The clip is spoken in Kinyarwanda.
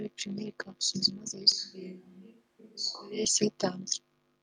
Primaire Kabusunzu maze ayisumbuye ayiga muri Groupe Scolaire St Andre